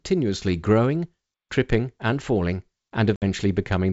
continuously growing, tripping, and falling, and eventually becoming the